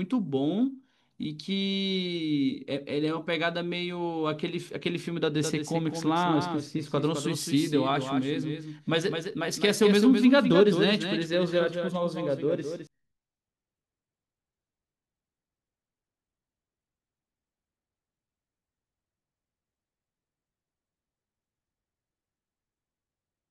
muito bom e que é- ele é uma pegada meio aquele, aquele filme da DC Comics lá, eu esqueci, Esquadrão Suicida, eu acho mesmo. Mas, é- mas que ia ser o mesmo Vingadores, né? Tipo, eles iam virar tipo os novos Vingadores.